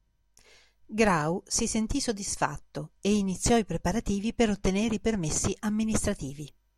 Grau si sentì soddisfatto e iniziò i preparativi per ottenere i permessi amministrativi.